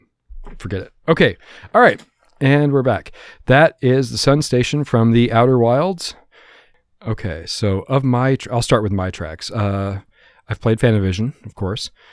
Forget it. Okay, all right, and we're back. That is the Sun Station from the Outer Wilds. Okay, so of my, tr- I'll start with my tracks. Uh, I've played Fantavision, of course.